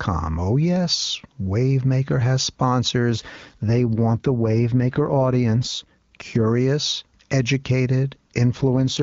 Oh, yes, Wavemaker has sponsors. They want the Wavemaker audience curious, educated, influencers,